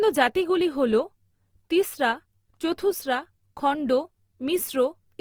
জাতিগুলি হল তিসরা, চথুসরা, খণ্ড, মিশ্র